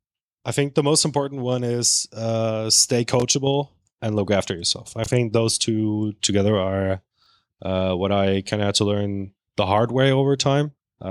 I think the most important one is uh, stay coachable and look after yourself. I think those two together are uh, what I kind of had to learn the hard way over time,